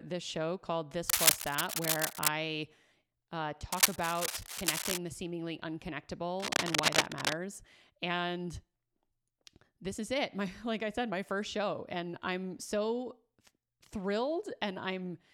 this show called This Plus That, where I uh, talk about connecting the seemingly unconnectable and why that matters, and this is it. My like I said, my first show, and I'm so thrilled, and I'm